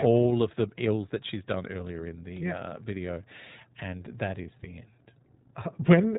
all of the ills that she's done earlier in the uh, video, and that is the end. Uh, when